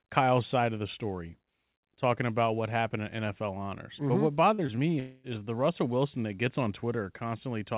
Kyle's side of the story talking about what happened at NFL honors. Mm-hmm. But what bothers me is the Russell Wilson that gets on Twitter constantly